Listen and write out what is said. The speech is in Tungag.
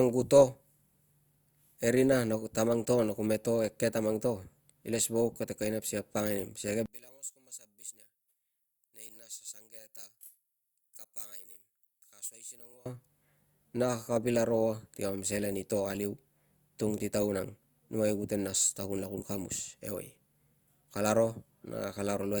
man ku to e rina ta mang to na kume to eke ta mang to ilesvauk ka kovek si ka pakangai nim sikei ke bil aungos ku mas abis ia nei nas asangeke ta ka pakangai nim na ka asoisingong ua na ka vil aro ua ti kam selen i to aliu tung ti taun ang numai ku te nas ta kuten kamus eoi. Kalaro na kalaro luai